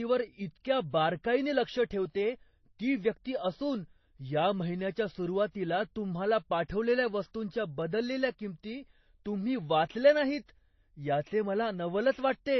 इतक्या बारकाईने लक्ष ठेवते ती व्यक्ती असून, या महिन्याच्या सुरुवातीला तुम्हाला पाठवलेल्या वस्तूंच्या बदललेल्या किंमती तुम्ही वाचल्या नाहीत याचे मला नवलच वाटतेय.